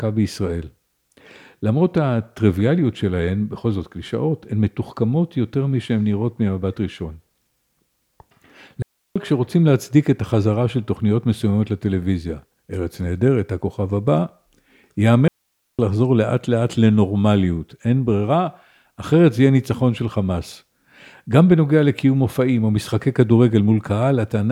בישראל. למרות הטריוויאליות שלהן, בכל זאת קלישאות, הן מתוחכמות יותר משהן נראות ממבט ראשון. כשרוצים להצדיק את החזרה של תוכניות מסוימות לטלוויזיה, ארץ נהדרת, הכוכב הבא, ייאמר לחזור לאט לאט לנורמליות. אין ברירה, אחרת זה יהיה ניצחון של חמאס. גם בנוגע לקיום מופעים או משחקי כדורגל מול קהל, הטענה